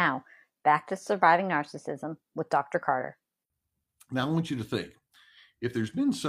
now, back to surviving narcissism with Dr. Carter. Now, I want you to think if there's been